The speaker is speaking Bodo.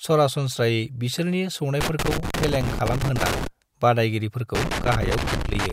सरासनस्रायै बिसोरनि सौनायफोरखौ फेलें खालामहोना बादायगिरिफोरखौ गाहायाव खोख्लैयो।